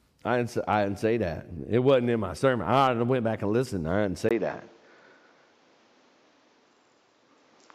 I didn't, say, I didn't say that. It wasn't in my sermon. I went back and listened. I didn't say that.